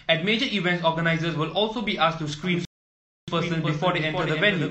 at major events organisers will also be asked to screen person before they enter the venue